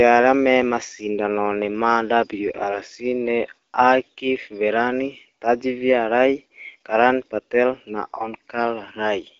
arĩa marĩ macindano-inĩ ma WRC nĩ Aakif Verani, Tejveer Rai, Karan Patel na Onkar Rai.